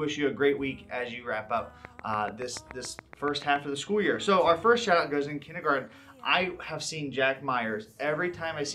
wish you a great week as you wrap up uh, this this first half of the school year. So our first shout out goes in kindergarten. I have seen Jack Myers. Every time I see